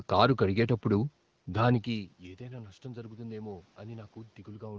car కడిగేటప్పుడు దానికి ఏదైనా నష్టం జరుగుతుందేమో అని నాకు దిగులుగా